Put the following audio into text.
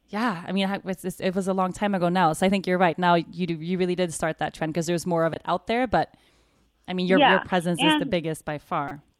yeah, I mean, it was a long time ago now. So I think you're right. Now you do, you really did start that trend because there's more of it out there. But I mean, your yeah. your presence and, is the biggest by far.